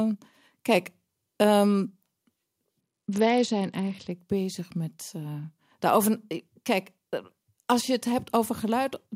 kijk, Ehm, wij zijn eigenlijk bezig met eh, daarover. Eh, kijk, eh, als je het hebt over geluid,